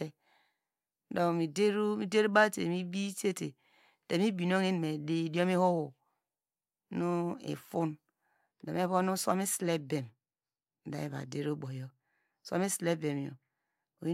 kam nuder bawte nu ibite temi binukuno eni me didiom ihoho na iton do mevon osom isilebem nu ifon oyin